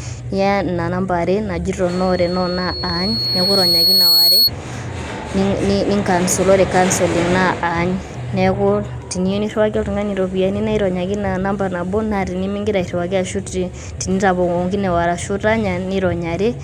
niya ina namba are najito no ,na ore no na aany. Neeku irony ake na ware, ni cancel. Ore cancel na aany. Neeku teniyieu nirriwaki oltung'ani iropiyiani na irony ake ina namba nabo na tenimigira airriwaki ashu tinitapong'okine ashu itanya, nirony are,